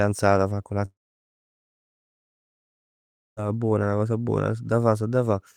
fidanzata fa colazione cosa buona, è una cosa buona, s'adda fa, s'adda fa